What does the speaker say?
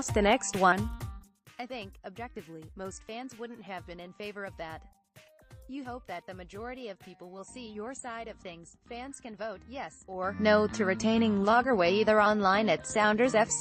the next one? I think, objectively, most fans wouldn't have been in favor of that. You hope that the majority of people will see your side of things. Fans can vote yes or no to retaining Lagerwey either online at soundersfc.com